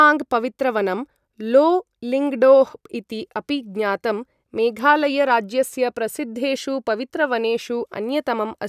पवित्र वनं, लो लिङ्ग्डोह् इति अपि ज्ञातं, मेघालय राज्यस्य प्रसिद्धेषु पवित्रवनेषु अन्यतमम्